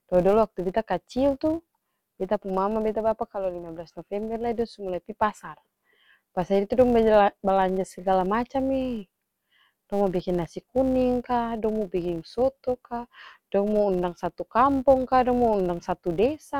dolo-dolo waktu beta kacil itu, beta pung mama beta bapa kalo lima blas november lai dong sumulae pi pasar, pasar itu dong balanja sagala macam. e dong mo biking nasi kuning ka, dong mo biking soto ka, dong mo undang satu kampong ka, dong mo undang satu desa